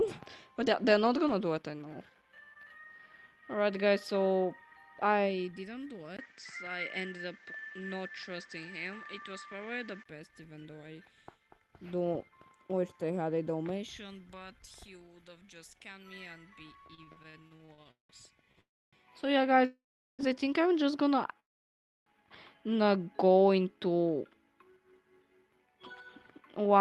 but they're, they're not gonna do it i know alright guys so i didn't do it i ended up not trusting him it was probably the best even though i don't wish they had a Dalmatian but he would have just scanned me and be even worse so yeah guys i think i'm just gonna, gonna go into one